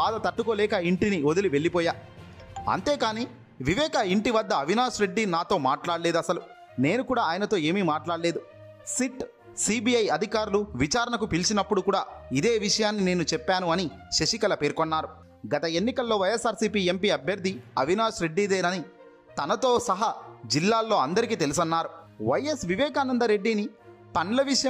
బాధ తట్టుకోలేక ఇంటిని వదిలి వెళ్ళిపోయా అంతేకాని వివేక ఇంటి వద్ద అవినాష్ రెడ్డి నాతో మాట్లాడలేదు అసలు నేను కూడా ఆయనతో ఏమీ మాట్లాడలేదు సిట్ సిబిఐ అధికారులు విచారణకు పిలిచినప్పుడు కూడా ఇదే విషయాన్ని నేను చెప్పాను అని శశికళ పేర్కొన్నారు గత ఎన్నికల్లో వైఎస్ఆర్సీపీ ఎంపీ అభ్యర్థి అవినాష్ రెడ్డిదేనని తనతో సహా జిల్లాల్లో అందరికీ తెలుసన్నారు వైఎస్ వివేకానందరెడ్డిని పండ్ల